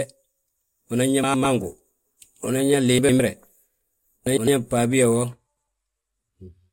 unan yaa maangu, unan yaa limbire, unan yaa baabiyaa wo.